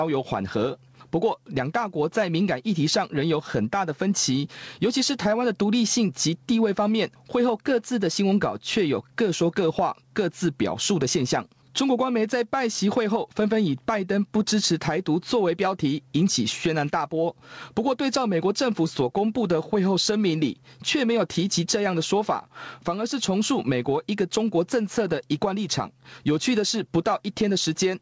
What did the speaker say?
有缓和。不过，两大国在敏感议题上仍有很大的分歧，尤其是台湾的独立性及地位方面。会后各自的新闻稿却有各说各话、各自表述的现象。中国官媒在拜习会后，纷纷以拜登不支持台独作为标题，引起轩然大波。不过，对照美国政府所公布的会后声明里，却没有提及这样的说法，反而是重述美国一个中国政策的一贯立场。有趣的是，不到一天的时间，